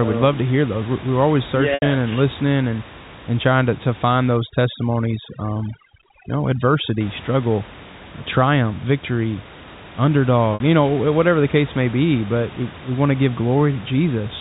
We'd love to hear those. We're, we're always searching yeah. and listening and and trying to, to find those testimonies. Um, you know, adversity, struggle, uh, triumph, victory, underdog. You know, whatever the case may be. But we we want to give glory to Jesus.